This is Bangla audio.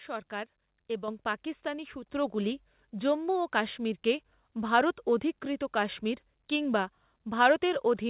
সরকার এবং পাকিস্তানি সূত্রগুলি জম্মু ও কাশ্মীরকে ভারত অধিকৃত কাশ্মীর কিংবা ভারতের অধীন